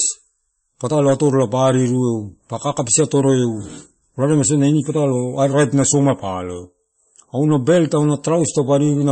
patalo atorola pa arireu, pa kakapisi atoro eu, rarema sodinai ini patalo wagae raitina pa alou, anna belt auna transisi taupa ariruina